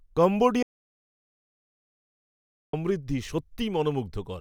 কাম্বোডিয়ার সমৃদ্ধি সত্যিই মনোমুগ্ধকর!